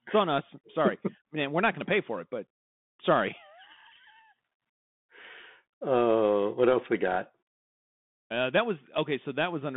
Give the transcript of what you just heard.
It's on us. Sorry. I mean, we're not going to pay for it, but sorry. Oh, uh, what else we got? Uh, that was okay. So that was under